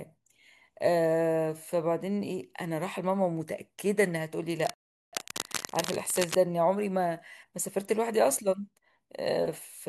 يعني آه، فبعدين ايه انا رايحة لماما ومتأكدة انها تقولي لا عارفة الاحساس ده اني عمري ما ما سافرت لوحدي اصلا آه، فاللي